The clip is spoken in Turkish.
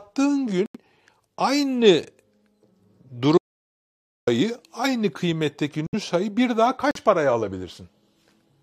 sattığın gün aynı nüshayı, aynı kıymetteki nüshayı bir daha kaç paraya alabilirsin?